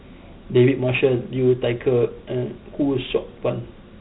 David Marshall Liu Thai Ker and Khoo Seok Wan